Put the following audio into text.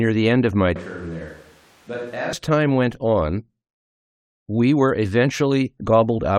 near the end of my term there. But as time went on, we were eventually gobbled up